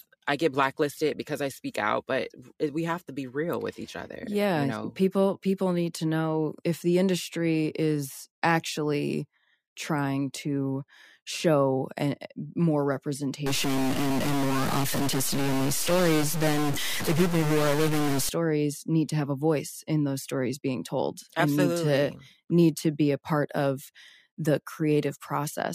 I get blacklisted because I speak out, but we have to be real with each other. Yeah, you know? people people need to know if the industry is actually trying to show a, more representation and and more authenticity in these stories, then the people who are living those stories need to have a voice in those stories being told. Absolutely, need to, need to be a part of the creative process.